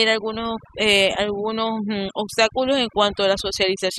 algunos, eh, algunos mm, obstáculos en cuanto a la socialización